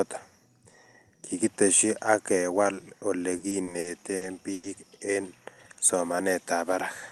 choto, kigeteshi ak kewal olegineten biik eng somanetab barak